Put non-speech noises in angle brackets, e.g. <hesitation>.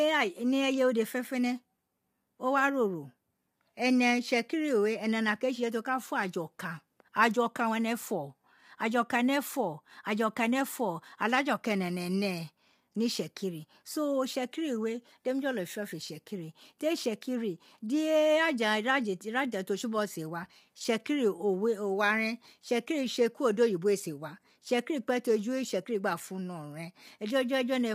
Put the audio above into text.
dede fenefene o wa roro ene itsekiri ne ene re tse irefe to ka fo aja oka, ajaa okin owun ene fo aja okom ene fo aju oka ene fo, alaja oku owun ene ne ni itsekin so itsekiri tan itsekiri di <hesitation> ir aja irafa fo tsibogho de si wa, itsekiri o waren, itsekiri tse kuro di oyibo ee si wa itsèku kpe ti ejo itsekiri gba ti ejo itsekiri gba funo ren eja eju <hesitation> ene